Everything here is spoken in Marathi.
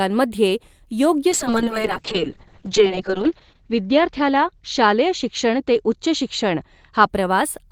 विभागांमध्ये योग्य समन्वय राखेल, जेणेकरून विद्यार्थ्याला शालेय शिक्षण ते उच्च शिक्षण हा प्रवास